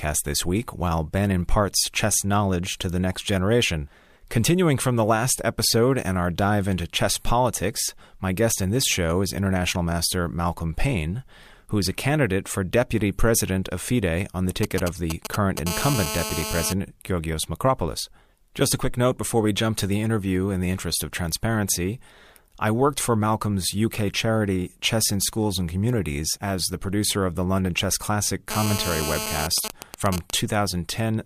this week while Ben imparts chess knowledge to the next generation. Continuing from the last episode and our dive into chess politics, my guest in this show is international master Malcolm Payne, who is a candidate for deputy president of FIDE on the ticket of the current incumbent deputy president, Georgios Makropoulos. Just a quick note before we jump to the interview in the interest of transparency. I worked for Malcolm's UK charity Chess in Schools and Communities as the producer of the London Chess Classic commentary webcast from 2010